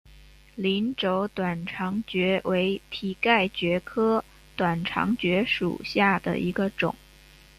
鳞轴短肠蕨为蹄盖蕨科短肠蕨属下的一个种。